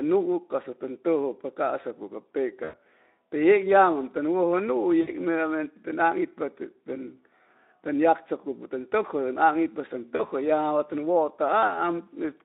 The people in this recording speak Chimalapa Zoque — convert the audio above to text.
nuu casapʉ tʉn tʉjʉpa casapʉ pecaam pe yec yamaam ten wʉjʉ nuu tep meramente tʉn aŋitpa tep ten yagchʉcʉʉ ten tʉkjʉ tʉn aŋitpaamstam tʉkjʉ ya wa tʉ wʉtaaam